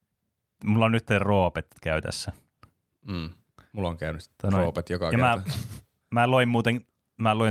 Mulla on nyt roope käy tässä. Mm. Mulla on käynyt Robert joka ja kerta. Mä, mä loin muuten, mä loin